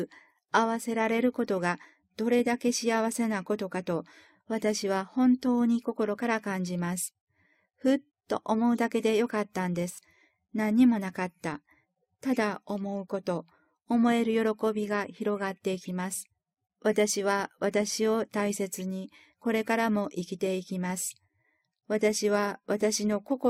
合わせられることがどれだけ幸せなことかと、私は本当に心から感じます。ふっと思うだけでよかったんです。何にもなかった。ただ思うこと、思える喜びが広がっていきます。私は私を大切にこれからも生きていきます。私は私の心